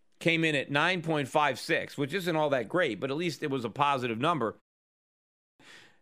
came in at 9.56, which isn't all that great, but at least it was a positive number.